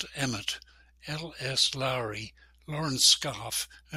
Emmett, L. S. Lowry, Lawrence Scarfe